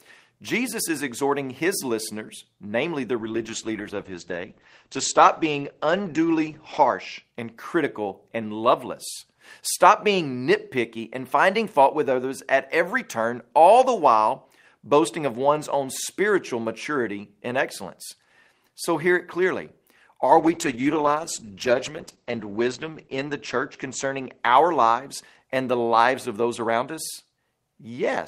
Jesus is exhorting his listeners, namely the religious leaders of his day, to stop being unduly harsh and critical and loveless. Stop being nitpicky and finding fault with others at every turn, all the while boasting of one's own spiritual maturity and excellence. So, hear it clearly. Are we to utilize judgment and wisdom in the church concerning our lives and the lives of those around us? Yes